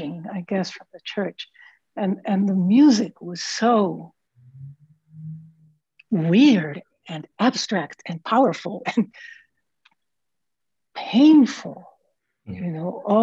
I guess, from the church. And, and the music was so weird and abstract and powerful and painful, mm. you know, all